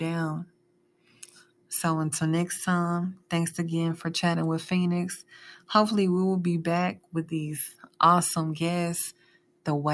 down. So until next time, thanks again for chatting with Phoenix. Hopefully, we will be back with these awesome guests. The